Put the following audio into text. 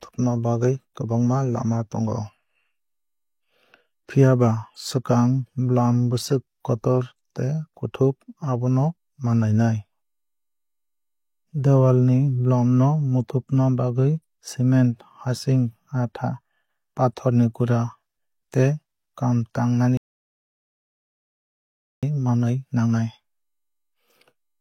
muthupna bagwui kwbangma lama tongo. Phiaba swkang bwlam bwswk kotor tei kuthuk abono ma nainani. Dewal ni bwlam no muthupna bagwui cement haching atha pathor ni gura tei kaam tangnani manwui nagnai.